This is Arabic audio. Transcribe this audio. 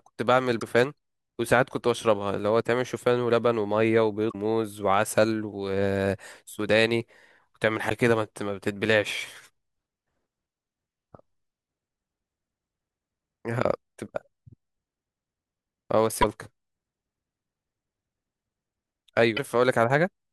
كنت بعمل شوفان وساعات كنت بشربها اللي هو تعمل شوفان ولبن ومية وبيض وموز وعسل وسوداني وتعمل حاجة كده ما بت- ما بتتبلعش آه، تبقى هو السيريلاك بلك أيوة وعارف أقولك على حاجة